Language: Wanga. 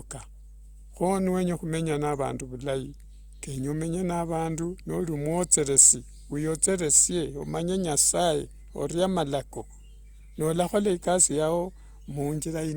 Kho niwenya khumenya navandu vulai, kenya omenye na vandu nolimuwotheresi, wewotheresie omanye nyasaye, omanye malako nolakhola ikasi yao munthira